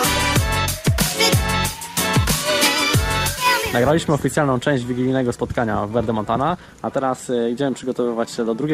Nagraliśmy oficjalną część wigilijnego spotkania w Verde Montana, a teraz e, idziemy przygotowywać się do drugiego